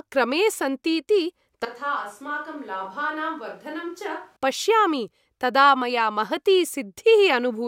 क्रमे सन्तीति, तथा अस्माकं लाभानां वर्धनं च पश्यामि, तदा मया महती सिद्धिः